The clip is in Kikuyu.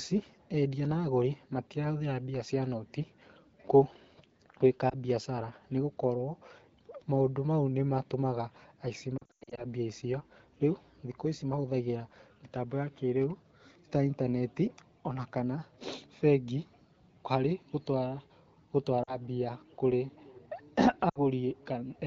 ici endia na agũri matirahũthĩra mbeca cia noti gwĩka biacara, nĩgũkorwo maũndũ maũ nĩmatũmaga aici makaiya mbia icio, rĩũ thikũ ici mahũthagĩra mĩtambo ya kĩrĩu ta intaneti ona kana bengi hari gũtwara mbia kũrĩ agũri kana